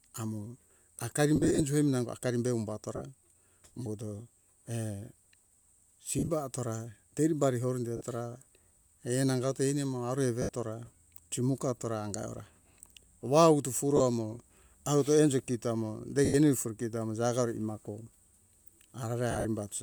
amo akarimbe enjo emi akari be umba tora umbuto err simba atora perum bari orum ba tora err nangato ani ime auri vetora timo katora anga ora wawutu furo amo ra awo jo indikitu amo deige eni efurukito amo arare ar baucher